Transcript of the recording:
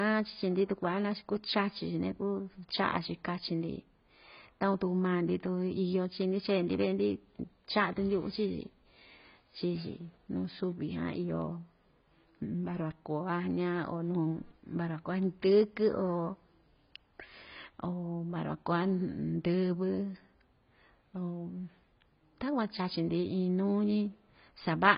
ñana‑chi chii‑ndi tu ku'va nachuku chachi‑chi naiku cha'a‑chi kachi‑ndi takuan tuku maa‑ndi tu iyo chii‑ndi chee‑ndi ve'e‑ndi cha'a tu ndu'u chii‑chi chii‑chi nu suvi jan iyo barbacoa jiña o nuu barbacoa hndɨkɨ o o barbacoa ndɨvɨ o takuan chachi‑ndi in nuu‑ñi sava'a‑ndi